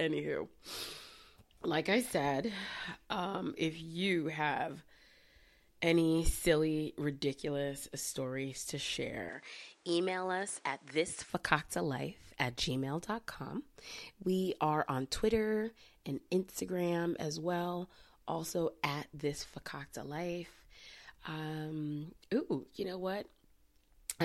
Anywho, like I said, um, if you have any silly, ridiculous stories to share, email us at thisfakaktalife at gmail.com. We are on Twitter and Instagram as well, also at thisfakaktalife. Um, ooh, you know what? I